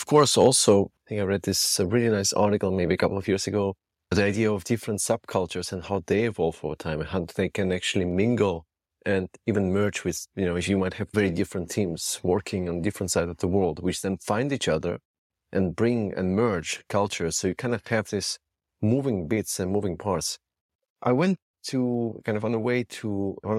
course, also, I think I read this uh, really nice article maybe a couple of years ago, the idea of different subcultures and how they evolve over time and how they can actually mingle and even merge with, you know, if you might have very different teams working on different sides of the world, which then find each other and bring and merge cultures. So you kind of have this moving bits and moving parts. I went to kind of on the way to one of